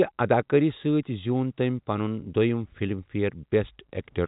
اَداکٲری سۭتۍ زیوٗن تٔمۍ پنُن دٔویم فِلِم فِیَر بٮ۪سٹ اٮ۪کٹر